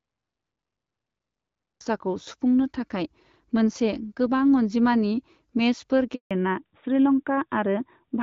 खरसाखौ सुफुंनो थाखाय मोनसे गोबां अनजिमानि मेचफोर गेलेना श्रीलंका आरो